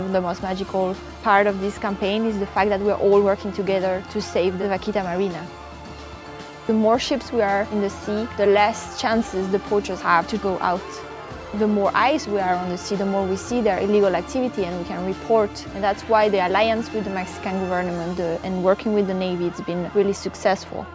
of the most magical part of this campaign is the fact that we're all working together to save the Vaquita Marina. The more ships we are in the sea, the less chances the poachers have to go out the more eyes we are on the sea, the more we see their illegal activity and we can report. And that's why the alliance with the Mexican government and working with the Navy has been really successful.